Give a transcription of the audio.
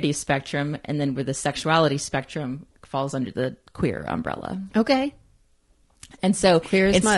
spectrum. And then with the sexuality spectrum falls under the queer umbrella. Okay. And so instead mud.